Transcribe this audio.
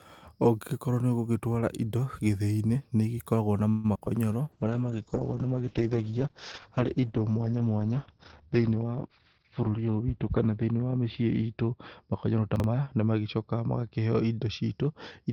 Ũngĩgĩkorwo nĩ ũgũgĩtwara indo gĩthĩ-inĩ nĩ ĩgĩkoragwo na makonyoro marĩa magĩkoragwo nĩ mateithagia harĩ indo mwanya mwanya thĩinĩ wa bũrũri ũyũ wĩtũ kana mĩciĩ itũ, makonyoro ta maya nĩ magĩcokaga magakĩheo indo citũ